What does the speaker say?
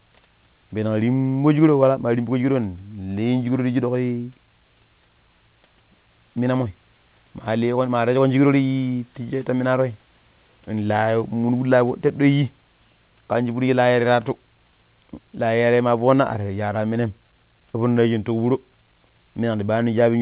npennan rimbo shikro walla ma rimbugiƙo shigro. Lin shigro ti shidukii mina moi ma ligon ma tejikon shikoo temminanroi enn la munu pidi la teɗɗo eji kanshi pidi shi pidi la reere ra attu la yaara ma foona ar iya sharu tamminen abon najeni ta furo pinen ndi ɓaano saabi